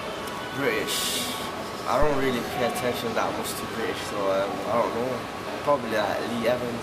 British. I don't really pay attention that much to British, so um, I don't know. Probably like uh, Lee Evans,